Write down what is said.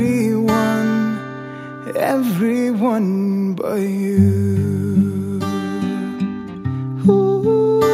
everyone but you.